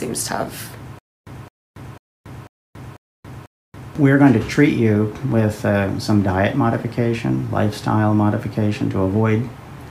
seems to have we're going to treat you with uh, some diet modification, lifestyle modification to avoid